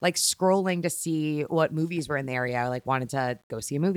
like scrolling to see what movies were in the area. I like wanted to go see a movie.